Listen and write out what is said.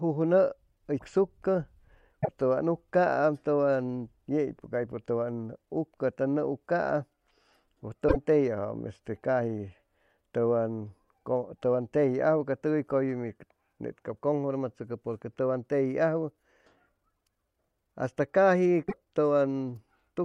nʉʉ hʉy tzʉcsucʉ tʉwan ucaam tʉwan yeypʉ caypʉ ucʉ tʉn nʉʉ ucaam pʉj tʉwan tejiajwʉ caji tʉwan tejiajwʉ ca tʉk hʉy cʉyumi net cap conformachoco porque tʉwan tejiajwʉ hasta caji tʉwan